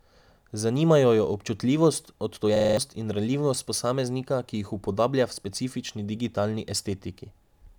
Zanimajo jo občutljivost, odtujenost in ranljivost posameznika, ki jih upodablja v specifični digitalni estetiki.